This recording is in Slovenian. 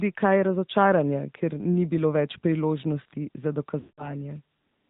tudi kaj razočaranja, ker ni bilo več priložnosti za dokazovanje?